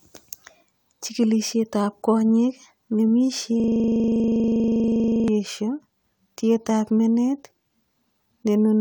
Chigilisietab konyek: ngemisiet, koyesho, tietab menet, nenunat,